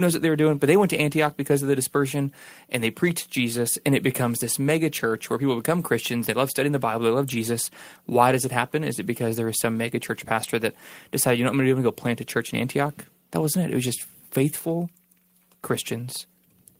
knows what they were doing, but they went to Antioch because of the dispersion and they preached Jesus, and it becomes this mega church where people become Christians. They love studying the Bible, they love Jesus. Why does it happen? Is it because there was some mega church pastor that decided, you know what I'm going to do? I'm going to go plant a church in Antioch? That wasn't it. It was just faithful Christians